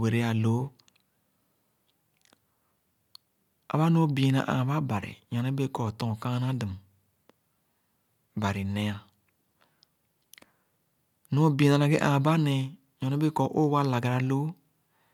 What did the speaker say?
were alōō Aba nu ō biina āānba Bari, nyorne bāā kor ōton kāānā dum, Bari ne-ah. Nu ōbiina na ghe āān ba nēē, nyorne bēē kor ōōwa lagara loo,